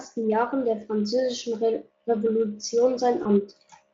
ersten Jahren der französischen Revolution sein Amt.